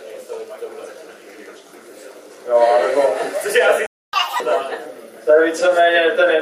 Jo, nebo... Což je asi to, na co To je víceméně ten